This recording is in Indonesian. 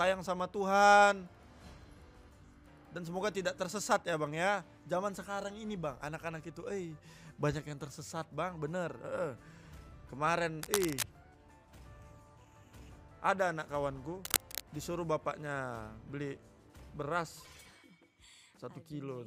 sayang sama Tuhan dan semoga tidak tersesat ya bang ya zaman sekarang ini bang anak-anak itu eh banyak yang tersesat bang bener eh, kemarin eh ada anak kawanku disuruh bapaknya beli beras satu kilo